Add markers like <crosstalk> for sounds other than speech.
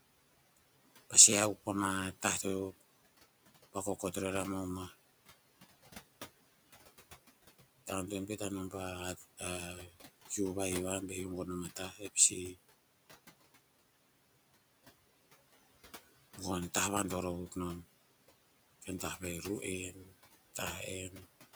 Pasi he akuk pa ma tah to, vakokot rer a momoah ta antoen pet anom pa <unintelligible> kiu ua hiva be iu gon nom a tah e pasi, gon tah vador akuk nom, ken tah ve ru'en, tah en,